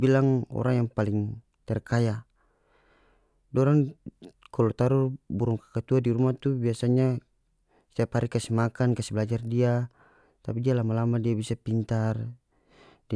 dibilang orang yang paling terkaya dorang kalu taru burung kakatua di rumah tu biasanya tiap hari kas makan kas blajar dia tapi dia lama-lama dia bisa pintar deng